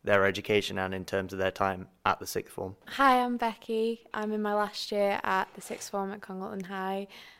their education and in terms of their time at the sixth form. Hi, I'm Becky. I'm in my last year at the sixth form at Congleton High.